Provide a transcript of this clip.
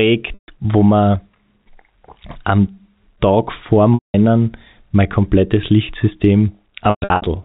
geprägt, wo man am Tag vorm Rennen mein komplettes Lichtsystem am Radl,